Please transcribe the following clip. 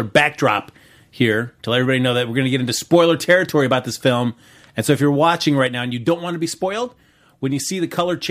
backdrop here to let everybody know that we're going to get into spoiler territory about this film. And so, if you're watching right now and you don't want to be spoiled, when you see the color